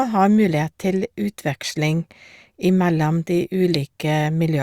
man har mulighet til utveksling imellom de ulike miljøene.